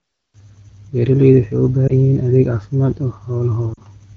Beeraleydu waxay u baahan yihiin adeeg caafimaad oo xoolahooda.